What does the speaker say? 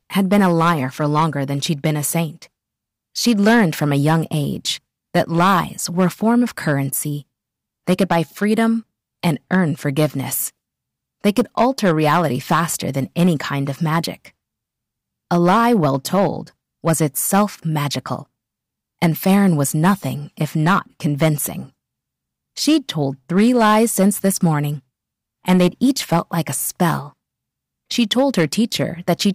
had been a liar for longer than she'd been a saint. She'd learned from a young age that lies were a form of currency. They could buy freedom and earn forgiveness. They could alter reality faster than any kind of magic. A lie well told was itself magical, and Faron was nothing if not convincing. She'd told three lies since this morning, and they'd each felt like a spell she told her teacher that she'd